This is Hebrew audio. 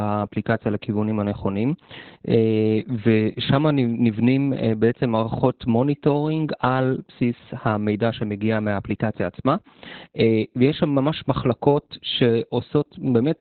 האפליקציה לכיוונים הנכונים. אה, ושם נבנים אה, בעצם מערכות מוניטורינג על בסיס המידע שמגיע מהאפליקציה עצמה. אה, ויש שם ממש מחלקות שעושות באמת